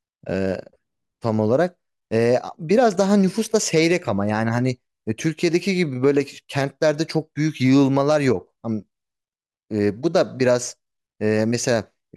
e, tam olarak. E, biraz daha nüfus da seyrek ama yani hani e, Türkiye'deki gibi böyle kentlerde çok büyük yığılmalar yok. E, bu da biraz e, mesela